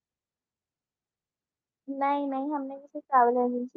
नहीं नहीं हमने किसी ट्रैवल एजेंसी